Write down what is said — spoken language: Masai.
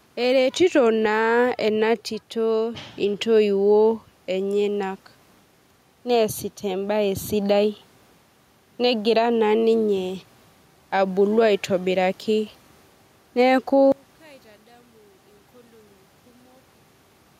eretito na enatito ntoiwuo enyenak neasita embae sidai negira abulu aitobiraki neaku kaitodolu nkolongi kumok